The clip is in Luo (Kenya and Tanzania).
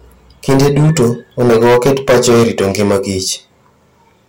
Kinde duto, onego waket pachwa e rito ngima kich.